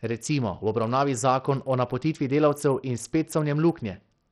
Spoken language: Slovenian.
recimo, v obravnavi zakon o napotitvi delavcev, in spet so v njem luknje.